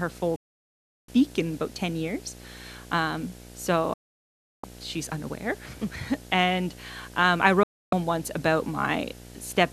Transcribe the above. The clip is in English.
her full speak in about 10 years um, so she's unaware mm. and um, i wrote poem once about my